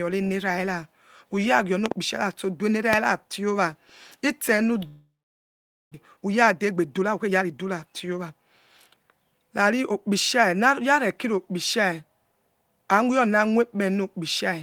enerere uyagionokpisha stodueneraru fuo owa itse nudukpu ugadegbedura uraridurafiowa rari okpisha nare kirokpishia ayona mookpe nopisha